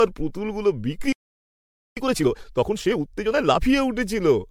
পুতুলগুলো বিক্রি করেছিল তখন সে উত্তেজনায় লাফিয়ে উঠছিল।